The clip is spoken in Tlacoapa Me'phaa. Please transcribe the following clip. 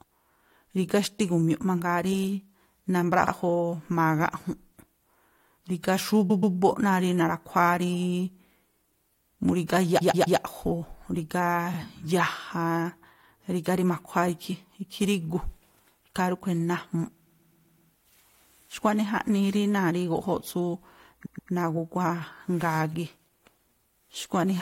rígá xtíín gu̱miu̱ꞌ mangaa rí na̱mbráꞌjoo jma̱a gaꞌju̱nꞌ, rígá xúbóꞌ náa̱ rí na̱ra̱khuáá rííí, mú rígá ya̱ꞌju̱, rígá yaja, rígá rí ma̱khuáá ikhí, ikhí rígu. Ikhaa rúꞌkhui̱ najmu̱ꞌ. Xkua̱ꞌnii jaꞌnii rí náa̱ rí guꞌjóꞌ tsú nagúguángaa gii̱. Xkua̱ꞌnii